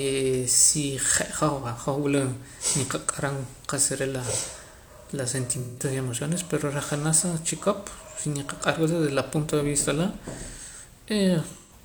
si je' hoj va hoj wila nqaq'ar qa'sa re' la sentimientos y emociones pero reh janaj sa chikop si niqaq'arwa desde la puntos de vista laa'